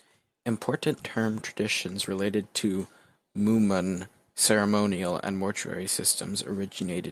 Important long-term traditions related to Mumun ceremonial and mortuary systems originated